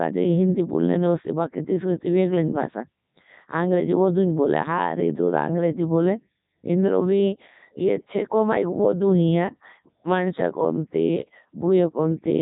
कादरी हिंदी बुलने नहीं होसती। बाकि तीसरी थी वेगलेंज भासा, आंग्रेजी वोदूँँज बुले, हारी दूरा आंग्रेजी बुले, हिंदरो भी ये चे कोमा एक वदू हिआ, मानशा कोमती। भूयो कोमती,